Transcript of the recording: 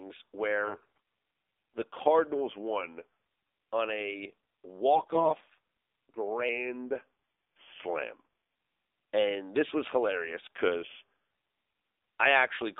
where the Cardinals won on a walk-off grand slam. And this was hilarious because I actually